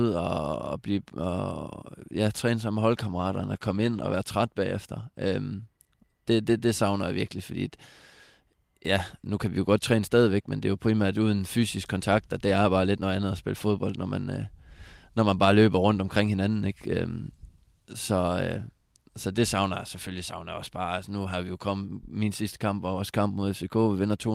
ud og, og blive, og, ja, træne sammen med holdkammeraterne, og komme ind og være træt bagefter. Øhm, det, det, det savner jeg virkelig, fordi ja, nu kan vi jo godt træne stadigvæk, men det er jo primært uden fysisk kontakt, og det er bare lidt noget andet at spille fodbold, når man, øh, når man bare løber rundt omkring hinanden. Ikke? Øhm, så, øh, så det savner jeg selvfølgelig savner jeg også bare. Altså, nu har vi jo kommet min sidste kamp og vores kamp mod FCK. Vi vinder